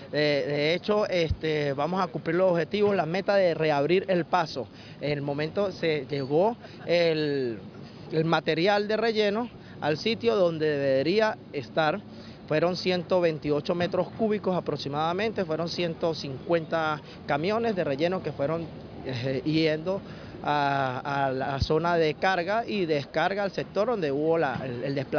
De, hecho, este, vamos a cumplir los objetivos, la meta de reabrir el paso. En el momento se llegó el, material de relleno al sitio donde debería estar. Fueron 128 metros cúbicos aproximadamente, fueron 150 camiones de relleno que fueron eh, yendo a, la zona de carga y descarga al sector donde hubo el,